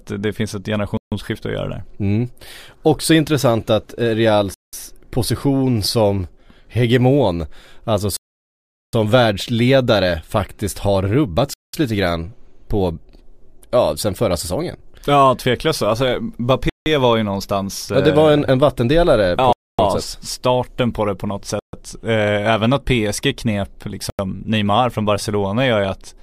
att det finns ett generationsskifte att göra där. Mm. Också intressant att eh, Reals position som hegemon, alltså som världsledare faktiskt har rubbats lite grann på, ja, sen förra säsongen. Ja, tveklöst Alltså Bappé var ju någonstans Ja, det var en, en vattendelare på eh, ja, något sätt. starten på det på något sätt. Eh, även att PSG knep liksom Neymar från Barcelona gör ju att